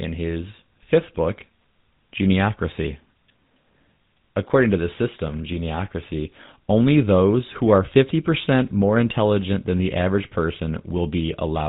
in his fifth book, Geniocracy. According to the system, geniocracy, only those who are 50% more intelligent than the average person will be allowed